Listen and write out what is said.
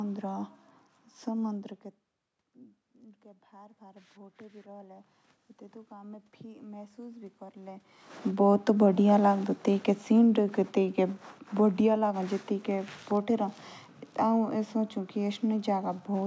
ए। ताश अमे तिके समुद्र के किनार बोथे भूमिका। या तेतुक हमे मेहसुस